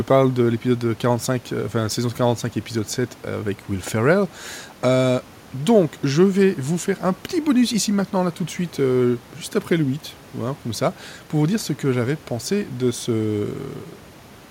parle de l'épisode 45, euh, enfin saison 45, épisode 7 avec Will Ferrell. Euh, donc, je vais vous faire un petit bonus ici maintenant, là tout de suite, euh, juste après le 8, comme ça, pour vous dire ce que j'avais pensé de ce